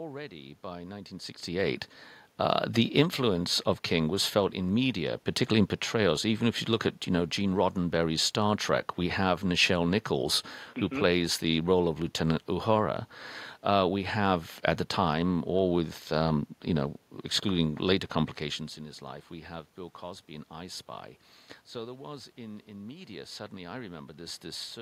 already by 1968, uh, the influence of King was felt in media, particularly in portrayals. Even if you look at, you know, Gene Roddenberry's Star Trek, we have Nichelle Nichols, who mm-hmm. plays the role of Lieutenant Uhura. Uh, we have, at the time, or with, um, you know, excluding later complications in his life, we have Bill Cosby in I Spy. So there was in, in media, suddenly I remember this, this